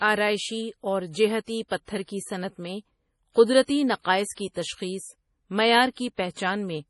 آرائشی اور جہتی پتھر کی صنعت میں قدرتی نقائص کی تشخیص معیار کی پہچان میں